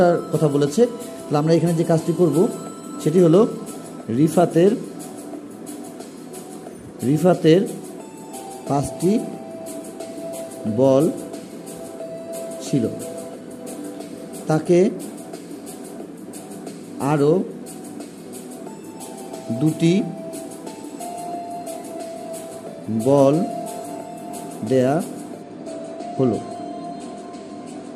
কথা বলেছে তাহলে আমরা এখানে যে কাজটি করব সেটি হলো রিফাতের রিফাতের পাঁচটি বল ছিল তাকে আরও দুটি বল দেয়া হলো